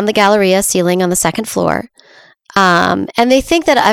the Galleria ceiling on the second floor. Um, and they think that every